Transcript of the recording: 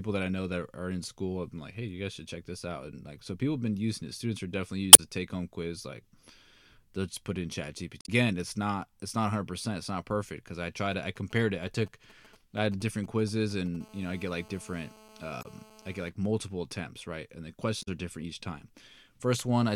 people that I know that are in school. I'm like, hey, you guys should check this out, and like, so people have been using it. Students are definitely using a take home quiz, like, they'll just put in Chat GPT. again, it's not it's not 100. percent It's not perfect because I tried to I compared it. I took I had different quizzes, and you know I get like different. Um, I get like multiple attempts, right? And the questions are different each time. First one, I